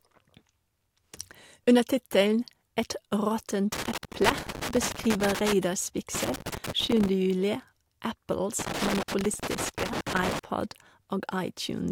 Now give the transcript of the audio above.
Under tittelen «Et råttent eple » beskriver Reidar Spigseth 7. juli Apples monopolistiske iPod- og iTunes